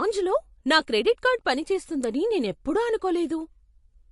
లాంజ్లో నా credit card పని చేస్తుందని నేనెప్పుడూ అనుకోలేదు!